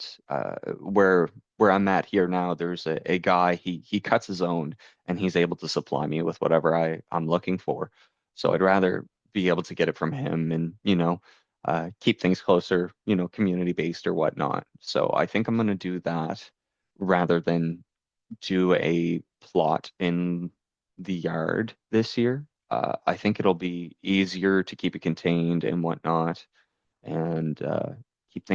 uh, where where I'm at here now, there's a, a guy he he cuts his own and he's able to supply me with whatever I I'm looking for. So I'd rather be able to get it from him and you know uh, keep things closer, you know, community based or whatnot. So I think I'm gonna do that rather than do a plot in the yard this year. Uh, I think it'll be easier to keep it contained and whatnot, and uh, keep